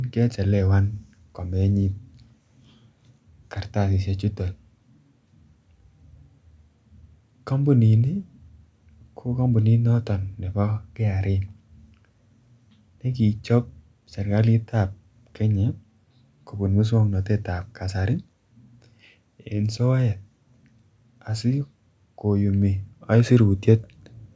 kechelewan komenyit kastasishek chuton. Kompunini ko kompunit noto nebo KRA nekichob sirkalit ab Kenya kobun muswoknotetab kasari en soet asikoyumi isurutyet